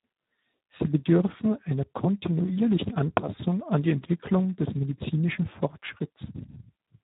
Sie bedürfen einer kontinuierlichen Anpassung an die Entwicklung des medizinischen Fortschritts.